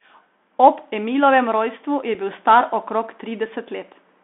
Ob Emilovem rojstvu je bil star okrog trideset let.